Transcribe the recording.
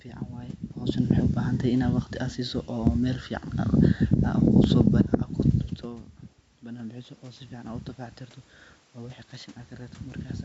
fcn waye , howshan waxey u bahanthay inaa waqti aa siso oo mel fican aad uso badan bixiso oo si fican aad u dafac tirto, oo wixi qashin aa karebto markas